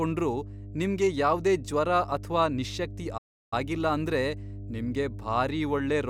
ನಿಮ್ಗೆ ಯಾವ್ದೇ ಜ್ವರ ಅಥ್ವಾ ನಿಶ್ಶಕ್ತಿ ಆಗಿಲ್ಲ ಅಂದ್ರೆ ನಿಮ್ಗೆ ಭಾರೀ ಒಳ್ಳೆ